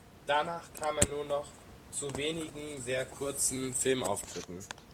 Danach kam er nur noch zu wenigen sehr kurzen Filmauftritten.